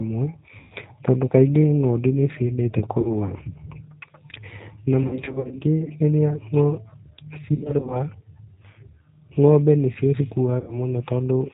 kĩmwe. Tondũ kaingĩ ng'ondu nĩ ciendete kũrũa. Na maita maingĩ rĩrĩa ciarũa, ng'ombe nĩ cio cikuaga mũno tondũ